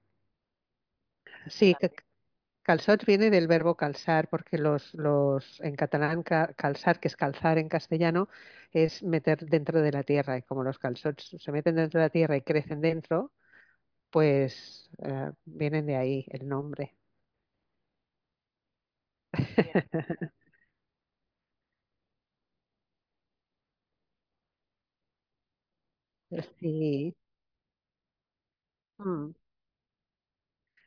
Sí, que- calzots viene del verbo calzar, porque los, los en catalán ca- calzar, que es calzar en castellano, es meter dentro de la tierra, y como los calçots se meten dentro de la tierra y crecen dentro, pues eh, vienen de ahí el nombre. Sí. Mm.